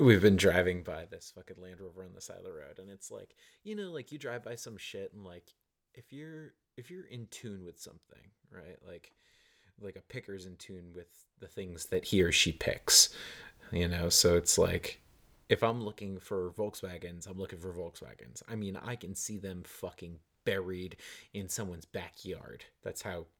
we've been driving by this fucking Land Rover on the side of the road and it's like, you know, like you drive by some shit and like if you're if you're in tune with something, right? Like like a picker's in tune with the things that he or she picks. You know, so it's like if I'm looking for Volkswagens, I'm looking for Volkswagens. I mean, I can see them fucking buried in someone's backyard. That's how,